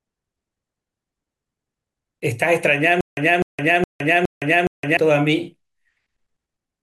Estás extrañando, todo a mí.